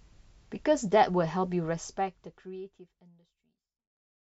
because that will help you respect the creative industries